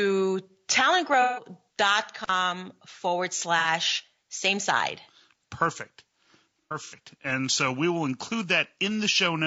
talentgrow.com forward slash same side. Perfect. Perfect. And so we will include that in the show